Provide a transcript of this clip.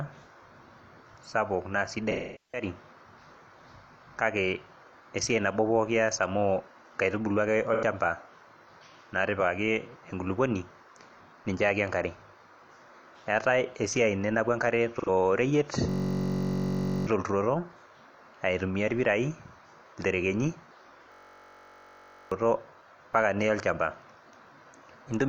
sapuk naa sidai kake esiai nabo ees pookin amu inkaitubulu ake olchamba naatipikaki enkulukoni, ninche ake iyaki enkare. Eetai esiai ninapu enkare too reyiet tolturoto aitumia irpirai, ilterkenyi, tolturoto mpaka niya olchamba